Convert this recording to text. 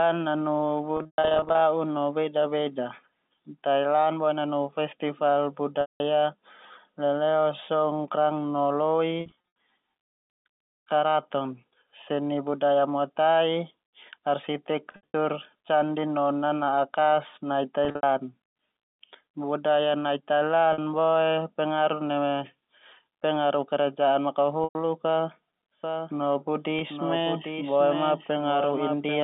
nanu budaya ba'u no beda-beda. Thailand boe nanu festival budaya leleo Songkran no Loy Krathong, no seni muay thai, arsitektur candi no nana'ak khas nai Thailand. Budaya nai Thailand boe pengaruh neme pengaruh kerjaan makahuluk a no budihsme boema pengaruh India